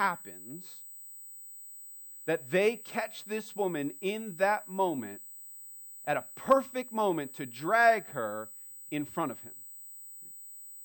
happens that they catch this woman in that moment at a perfect moment to drag her in front of him.